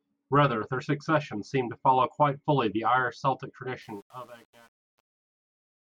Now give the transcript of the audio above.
Rather, their succession seems to follow quite fully the Irish-Celtic tradition of agnatic clan.